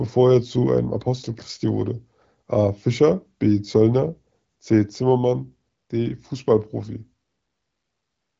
bevor er zu einem Apostel Christi wurde? A. Fischer, B. Zöllner, C. Zimmermann, D. Fußballprofi.